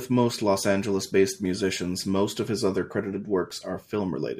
most Los Angeles-based musicians, much of his other credited works are film-related.